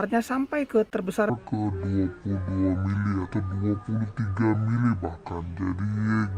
startnya sampai ke terbesar ke 22 mili atau 23 mili bahkan jadi